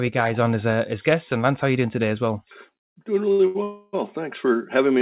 you guys on as uh, as guests. And Lance, how are you doing today as well? Doing really well. Thanks for having me